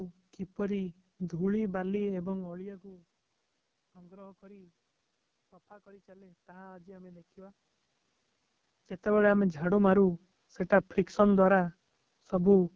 କିପରୀ, ଧୂଲୀ, ବାଲୀ ଏବଂଗ ଓଲିଯା କୋ ସଂଗ୍ରହ କରୀ। ସଫା କରୀ ଚଲେ ତା ଆଜୀ ହମେଂ ନେଖିଵା ଚେତା ବଡେ ହମେଂ ଜାଡୂ। ମାରୂ ସେଟା ଫ୍ରିକ୍ଷନ ଦୋରା ସଭୂ